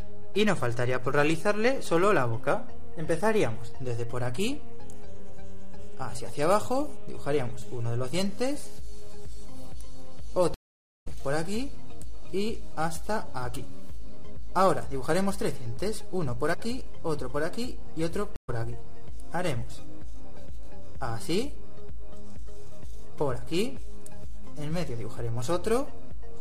Y nos faltaría por realizarle solo la boca. Empezaríamos desde por aquí, Así hacia abajo, dibujaríamos uno de los dientes, otro por aquí y hasta aquí. Ahora dibujaremos tres dientes, uno por aquí, otro por aquí y otro por aquí. Haremos así, por aquí. En medio dibujaremos otro.